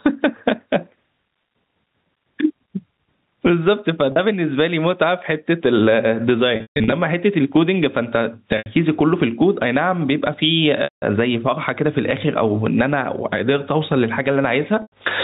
بالظبط فده بالنسبه لي متعه في حته ال- الديزاين انما حته الكودينج فانت تركيزي كله في الكود اي نعم بيبقى فيه آه، زي فرحه كده في الاخر او ان انا قدرت اوصل للحاجه اللي انا عايزها